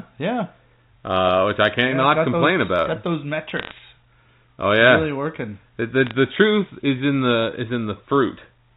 yeah. Uh, which I can't yeah, not complain those, about. Got those metrics. Oh yeah, really working. The, the, the truth is in the is in the fruit,